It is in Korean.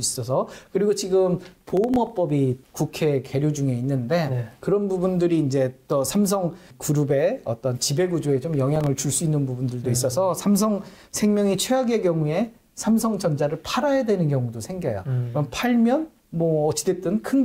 있어서 그리고 지금 보험업법이 국회 계류 중에 있는데 네. 그런 부분들이 이제 또 삼성 그룹의 어떤 지배 구조에 좀 영향을 줄 수 있는 부분들도 네. 있어서 삼성 생명이 최악의 경우에 삼성전자를 팔아야 되는 경우도 생겨요. 음. 그럼 팔면 뭐 어찌됐든 큰